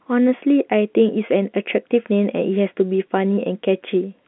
honestly I think it's an attractive name and IT has to be funny and catchy